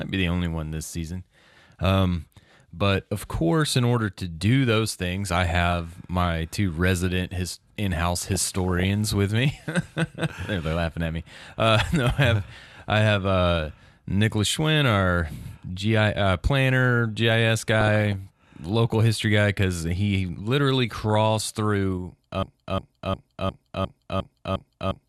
might be the only one this season. Um, but of course, in order to do those things, I have my two resident his, in-house historians with me. they're, they're, laughing at me. Uh, no, I have I have uh, Nicholas Schwinn, our GI uh, planner, GIS guy, local history guy because he literally crawls through um,